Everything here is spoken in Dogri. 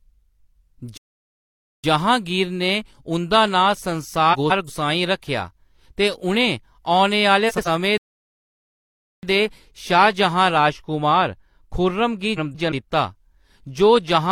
जहाँगीर ने उंʼदा नांऽ संसार गोसाई रक्खेआ ते उʼनें औने आह्‌‌‌ले समें दे शाहजहाँ राजकमार खुर्रम गी जनम दित्ता जो